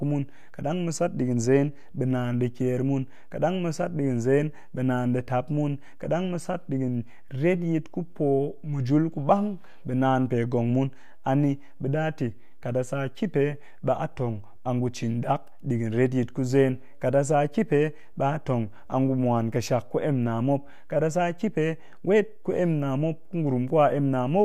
ku mun kat ɗang mu sat ɗigin zen ɓe naan ɗi kyer mun, kat ɗang mu sat ɗigin zen ɓe naan ɗi tap mun, kat ɗang mu sat ɗigin retyit ku po mujul ku ɓang, ɓe naan pe ngong mun, a ni ɓe ɗa te kat a sa a ki pe ɓa tong a ngu cin ɗak ɗigin retyit ku zen, kat a sa a ki pe ɓa tong a ngu mwan ƙɨshak ku emna mop, kat a sa a ki pe wet ku emna mop ku ngurum ku mop a emna muw